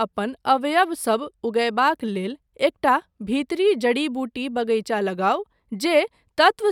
अपन अवयवसब उगयबाक लेल एकटा भीतरी जड़ी बूटी बगैचा लगाउ जे